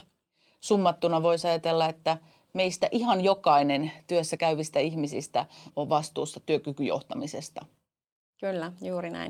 Summattuna voisi ajatella, että – meistä ihan jokainen työssä käyvistä ihmisistä on vastuussa työkykyjohtamisesta. Kyllä, juuri näin.